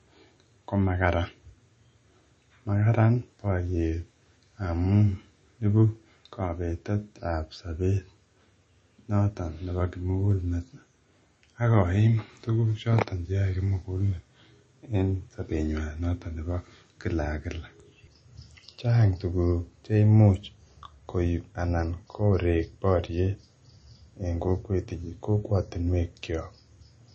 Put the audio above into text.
komakaran makaran boriet amun ipu kobetetab sopet noton nepo kimugul met akoim tuguk choton cheyoe kimugul met en sopenywan noton nepo kila ak kila chang tuguk cheimuch koib anan kore boriet en kokwet en kokwotinwekyok